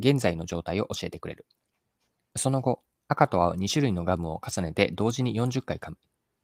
現在の状態を教えてくれる。その後、赤と青2種類のガムを重ねて同時に40回噛む。